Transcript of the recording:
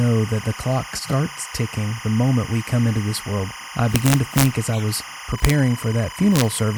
know that the clock starts ticking the moment we come into this world. I began to think as I was preparing for that funeral service